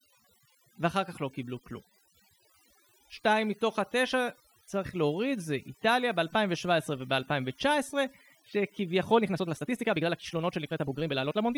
ואחר כך לא קיבלו כלום. שתיים מתוך התשע צריך להוריד זה איטליה ב-2017 וב-2019, שכביכול נכנסות לסטטיסטיקה בגלל הכישלונות של נבחרת הבוגרים בלעלות למונדיאל,